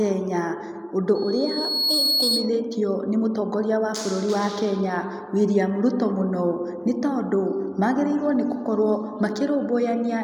Kenya, ũndũ ũrĩa ũkũmithĩtio nĩ mũtongoria wa bũrũri wa Kenya William Ruto mũno, nĩ tondũ magĩrĩirwo nĩ gũkorwo makĩrũmbũyania